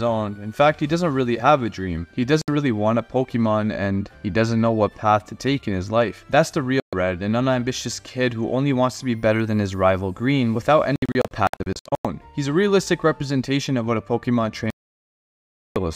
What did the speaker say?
own. In fact, he doesn't really have a dream. He doesn't really want a Pokemon and he doesn't know what path to take in his life. That's the real Red, an unambitious kid who only wants to be better than his rival Green without any real path of his own. He's a realistic representation of what a Pokemon trainer feels,